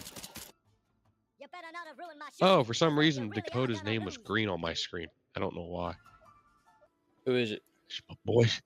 Oh, for some reason Dakota's name was green on my screen. I don't know why. Who is it? It's my boy,